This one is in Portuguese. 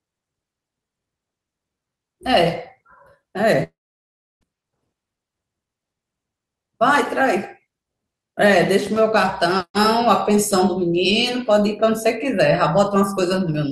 É, é. Vai, traz. É, deixa o meu cartão, a pensão do menino, pode ir para onde você quiser. Já bota umas coisas no meu